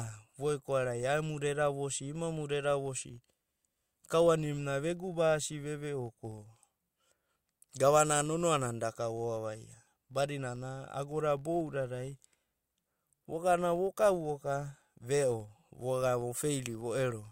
vo ekoarai aemuda eda vosi, imamuda eda vosi, kauanimuna vegubasi veve'o ko gavana nonoa nana daka vovavaia badinana agoda boudadai vogana vokau voka ve'o voga vo feil vo ero